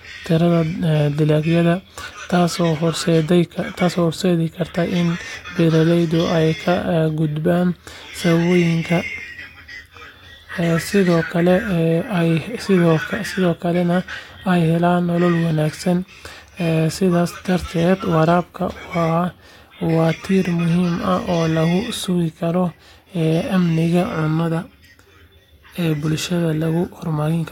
tirada dalagyada taasoo horseedi karta in beeraleydu ay ka gudbaan saboolnimada sidoo kalena ay helaan nolol wanaagsan sidaas darteed waraabka waa tiir muhiim ah oo lagu sugi karo amniga cunno ee bulshada laguna horumarin